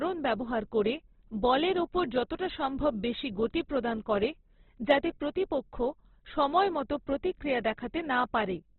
ত্বরণ ব্যবহার করে বলের ওপর যতটা সম্ভব বেশি গতি প্রদান করে যাতে প্রতিপক্ষ সময়মতো প্রতিক্রিয়া দেখাতে না পারে।